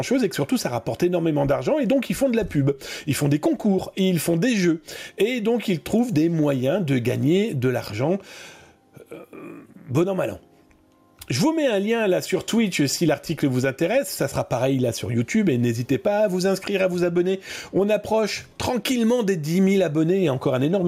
chose et que surtout ça rapporte énormément d'argent et donc ils font de la pub, ils font des concours, ils font des jeux et donc ils trouvent des moyens de gagner de l'argent bon an, mal an. Je vous mets un lien là sur Twitch si l'article vous intéresse, ça sera pareil là sur YouTube et n'hésitez pas à vous inscrire, à vous abonner. On approche tranquillement des 10 000 abonnés et encore un énorme